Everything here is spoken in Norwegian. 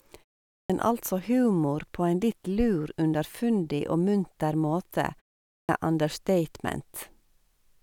Men altså humor på ein litt lur, underfundig og munter måte, med understatement.